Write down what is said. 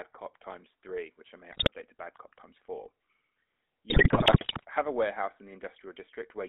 Cop times three, which I may have to update to Bad Cop times four. You guys have a warehouse in the industrial district where